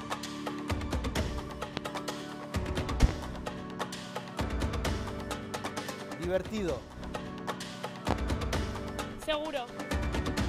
divertido. Seguro.